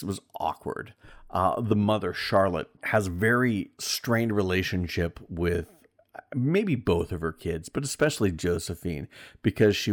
was awkward. Uh, the mother, Charlotte, has very strained relationship with uh, maybe both of her kids, but especially Josephine, because she